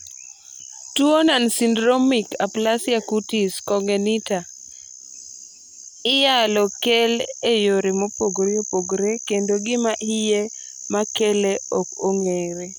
tuo nonsyndromic aplasia cutis congenita i yalo keli e yore mopogore opogore kendo gima hie makele ok ong'ere